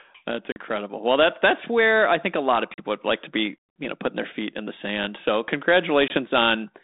That's incredible. Well, that, that's where I think a lot of people would like to be, you know, putting their feet in the sand. So congratulations on,